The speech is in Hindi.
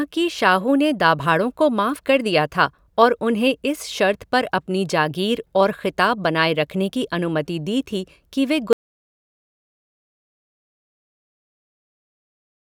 शाहू ने दाभाड़ों को माफ़ कर दिया था और उन्हें इस शर्त पर अपनी जागीर और खिताब बनाए रखने की अनुमति दी थी कि वे